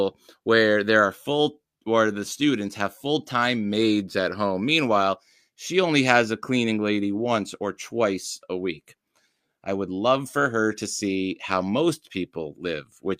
where there are full, where the students have full time maids at home. Meanwhile, she only has a cleaning lady once or twice a week. I would love for her to see how most people live, which